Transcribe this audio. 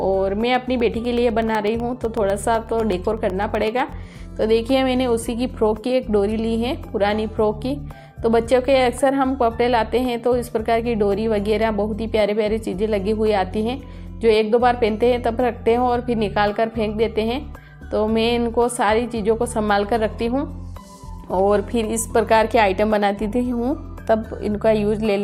और मैं अपनी बेटी के लिए बना रही हूँ तो थोड़ा सा तो डेकोर करना पड़ेगा तो देखिए मैंने उसी की फ्रॉक की एक डोरी ली है पुरानी फ्रॉक की तो बच्चों के अक्सर हम कपड़े लाते हैं तो इस प्रकार की डोरी वगैरह बहुत ही प्यारे प्यारे चीज़ें लगी हुई आती हैं जो एक दो बार पहनते हैं तब रखते हैं और फिर निकाल कर फेंक देते हैं तो मैं इनको सारी चीज़ों को संभाल कर रखती हूँ और फिर इस प्रकार के आइटम बनाती थी हूँ तब इनका यूज़ ले